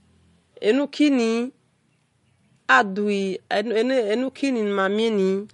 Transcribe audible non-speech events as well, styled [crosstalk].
enuki ni adui [hesitation] enuki ni nimu mien